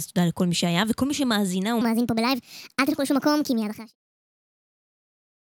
אז תודה לכל מי שהיה, וכל מי שמאזינה ומאזין פה בלייב, אל תלכו לשום מקום, כי מיד אחרי השיר הבא אה, מגזין די עם כל